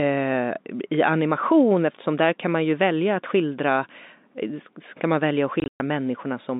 eh, i animation eftersom där kan man ju välja att skildra Ska man välja att skildra människorna som